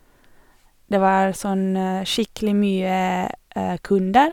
Det var sånn skikkelig mye kunder.